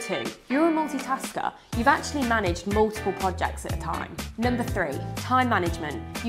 two, you're a multitasker. You've actually managed multiple projects at a time. Number three, time management.